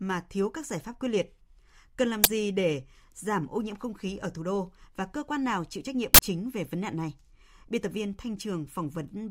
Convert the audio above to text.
mà thiếu các giải pháp quyết liệt. Cần làm gì để giảm ô nhiễm không khí ở thủ đô và cơ quan nào chịu trách nhiệm chính về vấn nạn này? Biên tập viên Thanh Trường phỏng vấn